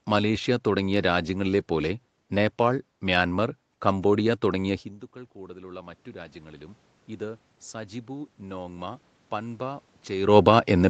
Malaysia തുടങ്ങിയ രാജ്യങ്ങളിലെപ്പോലെ Nepal, Myanmar, Cambodia തുടങ്ങിയ ഹിന്ദുക്കൾ കൂടുതലുള്ള മറ്റു രാജ്യങ്ങളിലും, ഇത് സജിബു നോങ്മ പൻബ ചെയ്റോബ എന്ന